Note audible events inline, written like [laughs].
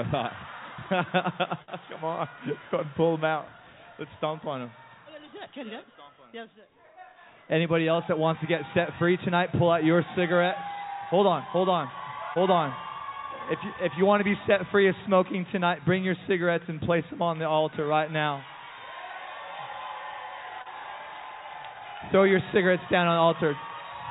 I thought. [laughs] Come on. Go and pull them out. Let's stomp on them. Can oh, do it? do it. Anybody else that wants to get set free tonight, pull out your cigarettes. Hold on, hold on, hold on. If you, if you want to be set free of smoking tonight, bring your cigarettes and place them on the altar right now. Throw your cigarettes down on the altar